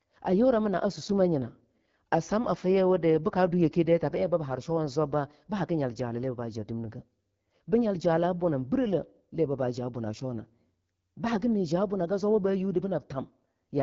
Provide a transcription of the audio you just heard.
ayurami naa susume ina a sam a fii yiwudi bii ka du yake dai tabe eing bii bea har shwawang zwabbabaye bii gii nyal jalali ba ja dimnige bii nyal jala buna birele li bii ba ja buna sheawna bii hagin na jaa buna shwawga bii zwaba ba yudi bii nab tham ya